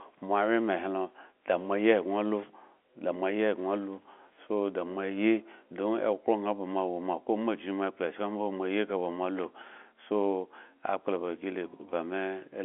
amoawyen helon da ayi egŋo alu da moayi egŋo alu, da moayi don okhro ŋha mbo ba moawo ma, ko moazhiŋ mo ekplo chken ambo moayi ekpla ba moalu, so akpla gi lef ba me